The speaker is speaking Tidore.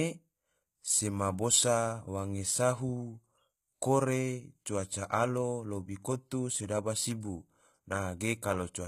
ne, sema bosa, wange sahu, kore, cuaca alo, lobi kotu, sedaba sibu. a ge kalo